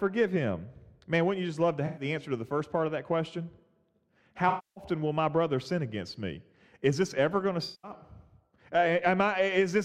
forgive him? Man, wouldn't you just love to the answer to the first part of that question? How often will my brother sin against me? Is this ever going to stop? Am I, is this